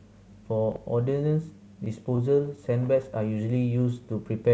for ordnance disposal sandbags are usually used to prepare